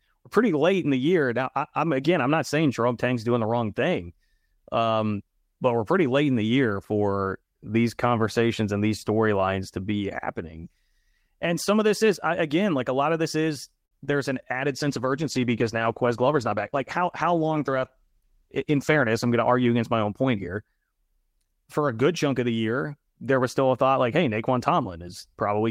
pretty late in the year now. I, am again, I'm not saying Jerome Tang's doing the wrong thing, um, but we're pretty late in the year for these conversations and these storylines to be happening. And some of this is, I, again, like a lot of this is there's an added sense of urgency because now Ques Glover's not back. Like how how long throughout? In fairness, I'm going to argue against my own point here. For a good chunk of the year, there was still a thought like, hey, Nae'Qwan Tomlin is probably